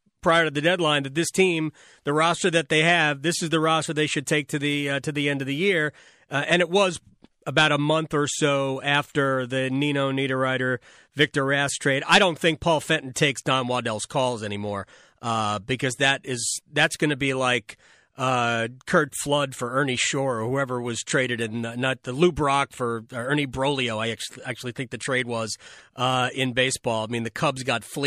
prior to the deadline that this team, the roster that they have, this is the roster they should take to the uh, to the end of the year, uh, and it was about a month or so after the Nino Niederreiter Victor Rask trade. I don't think Paul Fenton takes Don Waddell's calls anymore uh, because that is that's going to be like uh, Curt Flood for Ernie Shore or whoever was traded, and uh, not the Lou Brock for uh, Ernie Broglio. I ex- actually think the trade was uh, in baseball. I mean, the Cubs got